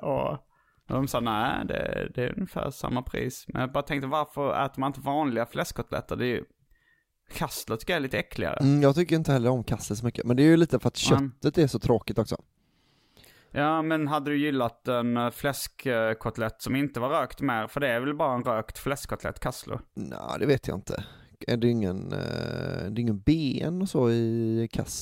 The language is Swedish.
Och, de sa nej, det, det, är ungefär samma pris. Men jag bara tänkte varför äter man inte vanliga fläskkotletter? Det är ju... Kassler tycker jag är lite äckligare. Mm, jag tycker inte heller om kassler så mycket. Men det är ju lite för att köttet mm. är så tråkigt också. Ja, men hade du gillat en eh, fläskkotlett som inte var rökt mer? För det är väl bara en rökt fläskkotlett, kassler? Nej, det vet jag inte. Är det ingen, eh, är det ingen ben och så i kassler